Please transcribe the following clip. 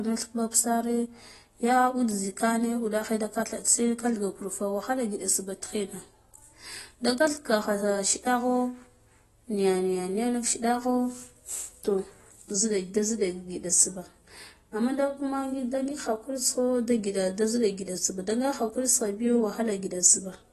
nag babagare ya udzikane wuɗikhu da katha se kathgakur fa warkhala ghiɗa subha tiyhina da kathgakha shiɗa ho niya niya niya nuf shidikho toh zida da ziɗa subha amman da kuma da ngik da ngik khakurita kho da ziɗa ngiɗa subha nda nga hakurita kha biyo wahakta ngiɗa subha